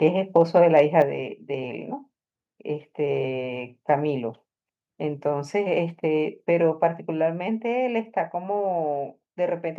que es esposo de la hija de, de él, ¿no? Este, Camilo. Entonces, este, pero particularmente él está como, de repente